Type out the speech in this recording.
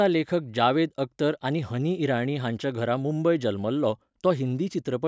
लेखक जावेद अख्तर आनी हनी इराणी हांच्या घरा मुंबय जल्मल्लो, तो हिंदी चित्रपट